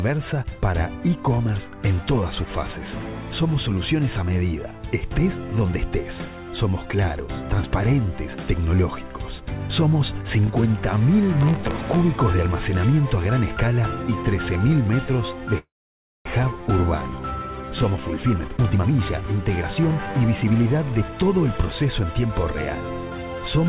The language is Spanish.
inversa para e-commerce en todas sus fases. Somos soluciones a medida, estés donde estés. Somos claros, transparentes, tecnológicos. Somos 50.000 metros cúbicos de almacenamiento a gran escala y 13.000 metros de hub urbano. Somos fulfillment, última milla, integración y visibilidad de todo el proceso en tiempo real.